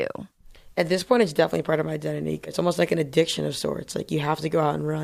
At this point, it's definitely part of my identity. It's almost like an addiction of sorts. Like you have to go out and run,